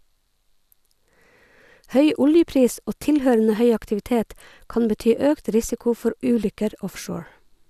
Høy oljepris og tilhørende høy aktivitet kan bety økt risiko for ulykker offshore.